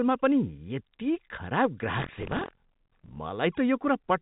पनि यति खराब ग्राहक सेवा? मलाई त यो कुरा